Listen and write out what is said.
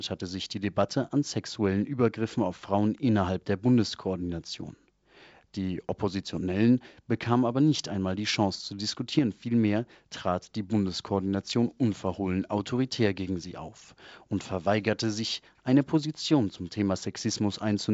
hatte sich die Debatte an sexuellen Übergriffen auf Frauen innerhalb der Bundeskoordination. Die Oppositionellen bekamen aber nicht einmal die Chance zu diskutieren. Vielmehr trat die Bundeskoordination unverhohlen autoritär gegen sie auf und verweigerte sich, eine Position zum Thema Sexismus einzunehmen.